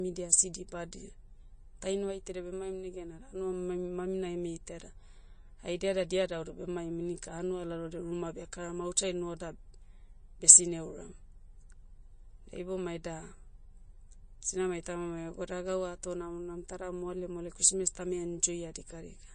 mamidia asi dibadia. Ta invaitidia bemaim negena da hanua maim- mamina eme itaia da. Haidia da dia daudau bemaim inika hanua lalodia ruma bekaram outside noho da, besi neuram. Da iboumai da, sinamai tamamai ego da gau ato namonam, tada moale moale christmas tame enjoy ah dikadika.